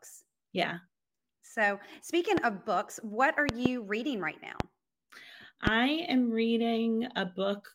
Yeah. So, speaking of books, what are you reading right now? I am reading a book